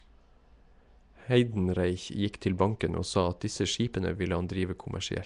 Heidenreich gikk til banken og sa at disse skipene ville han drive kommersielt.